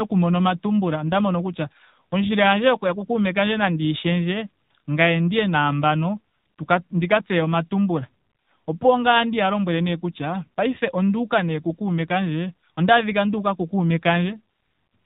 lyoku mona omatumbula. onda mono kutya ondjila yandje yokuya ku kuume kandje nandi yi shendje. ngame ndiye naambano tuka ndika tseye omatumbula. Opuwo nee ngame otandiya lombwele nee kutya paife onda uka nee ku kuume kandje. ondaadhika nduuka ku kuume kandje